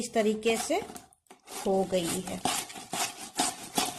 इस तरीके से हो गई है